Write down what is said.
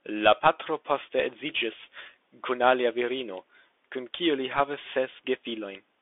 La patro poste edziĝis kun alia virino, kun kiu li havis ses gefilojn.